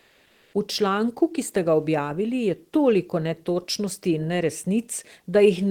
V članku, ki ste ga objavili je toliko netočnosti in neresnic, da jih